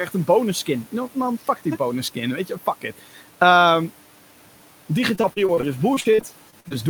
krijgt een bonus skin. No, man, fuck die bonus skin. weet je, fuck it. Ehm, digitaal pre-order is bullshit. Dus doe